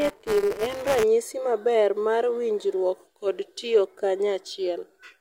thim en ranyisi maber mar winjruok kod tiyo kanyachiel.